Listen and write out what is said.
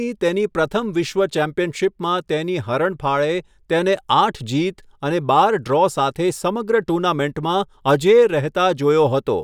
તેની પ્રથમ વિશ્વ ચેમ્પિયનશિપમાં તેની હરણફાળે તેને આઠ જીત અને બાર ડ્રો સાથે સમગ્ર ટૂર્નામેન્ટમાં અજેય રહેતા જોયો હતો.